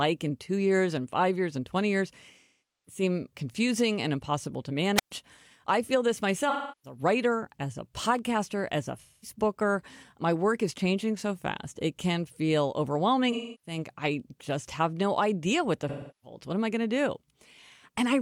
like in two years and five years and 20 years. seem confusing and impossible to manage. I feel this myself writer, as a podcaster, as a Facebooker. My work is changing so fast. It can feel overwhelming. think I just have no idea what the holds. What am I going to do? And I